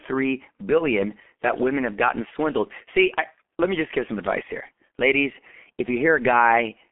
billion that women have gotten swindled. See, I, let me just give some advice here, ladies. If you hear a guy